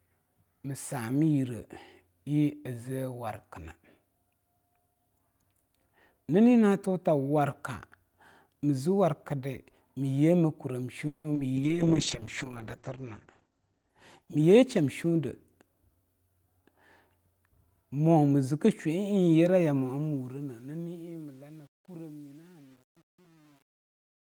aze warkna. nani nati ta warka, mze wakda myeme a kurem sheon. myeme a sheem sheon adatrana. mye shiem sheonde mo mzke shwa eing yire ya mo hamwurene na''eing mlar na kurem nyiuna hanzk nijwa